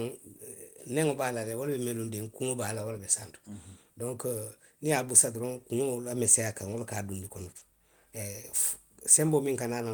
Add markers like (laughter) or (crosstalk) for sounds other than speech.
neŋo be a la le wo le be melundiŋ, kuŋo be a la wo le be santo. Donku niŋ. i ye a busa doroŋ kuŋo wo ka meseyaa a kaŋ wo le ka a dundi konoto. (hesitation) senboo miŋ ka naanaŋ